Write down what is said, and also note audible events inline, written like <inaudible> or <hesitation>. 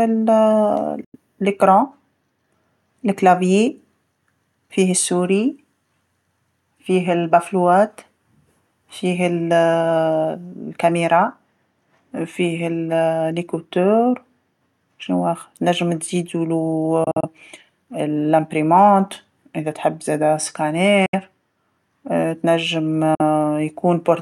الشاشة، لوحة المفاتيح، فيه الفأرة، فيه مكبرات الصوت، فيه <hesitation> الكاميرا، فيه <hesitation> سماعات الأذن، شناوا خاص، تنجم تزيدولو <hesitation> الطابعة، إذا تحب زاده الماسح الضوئي، تنجم <hesitation> يكون محمول